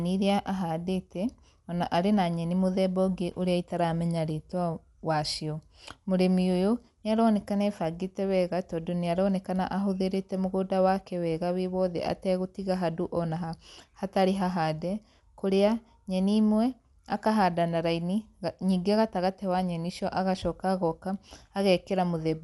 nyeni irĩa ahandĩte ona arĩ na nyeni mũthemba ũngĩ ũrĩa itaramenya rĩtũa wacio. Mũrĩmi ũyũ, nĩ aronekana e bangĩte wega tondũ nĩ aronekana ahũthĩrĩte mũgũnda wake wega wĩ wothe ategũtiga handũ ona ha, hatarĩ hahande, kũrĩa nyeni imwe, akahanda na raini, nyingĩ gatagatĩ wa nyeni icio agocoka agoka agekĩra mũthemba